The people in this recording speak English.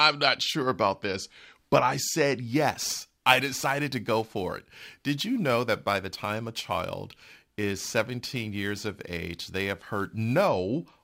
I'm not sure about this. But I said yes. I decided to go for it. Did you know that by the time a child is 17 years of age, they have heard no